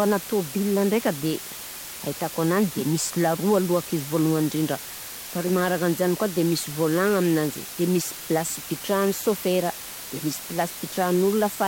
tôbil ndraika de fahitako ananjy de misy laroany lohakiny izy vôlohany indrindra, faharoy magnaraka anjany koà de misy vôlan aminanjy de misy plasy pitrahan'ny sôfera de misy plasy pitrahan'ny olona